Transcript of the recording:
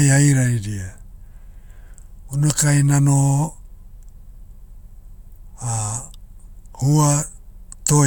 hairaidia. Unukai nanoho, hua, toi,